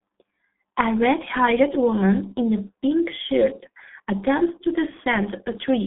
A redhaired woman in a pink shirt attempts to descend a tree.